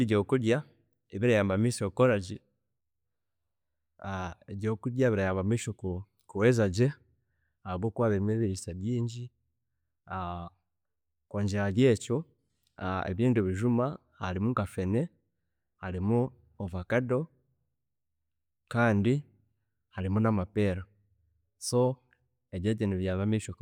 byokurya ebirayamba ameisho kukora gye ebyokurya ebirayamba ameisho kuguma garahweza gye habwokuba harimu ebiriisa bingi kwongera ahari ekyo, ebindi bijuma harimu nka fene, ovacado kandi hamwe namapeera, so ebyo ebyo nibiyamba ameisho